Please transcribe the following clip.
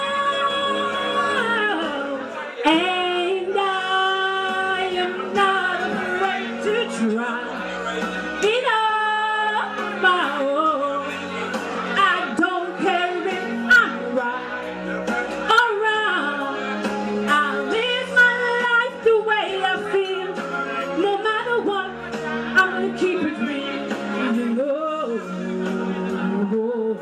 not afraid to try it on my own. I don't care if I'm right or wrong. I live my life the way I feel. No matter what, I'm gonna keep it real. You know,